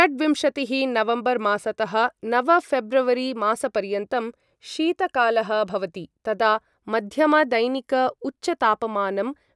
षड्विंशतिः नवम्बर् मासतः नव फेब्रवरी मासपर्यन्तं शीतकालः भवति, तदा मध्यम दैनिक उच्चतापमानं